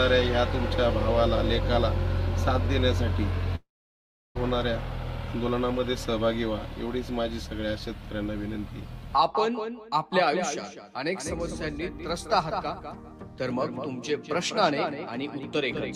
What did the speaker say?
ह्या तुमच्या भावाला लेखाला साथ देण्यासाठी होणाऱ्या आंदोलनामध्ये सहभागी व्हा एवढीच माझी सगळ्या शेतकऱ्यांना विनंती आपण आपल्या आयुष्यात अनेक समस्यांनी त्रस्त आहात का तर मग तुमचे प्रश्न अनेक आणि उत्तरे